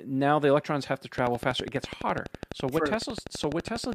now the electrons have to travel faster. It gets hotter. So what Tesla so what Tesla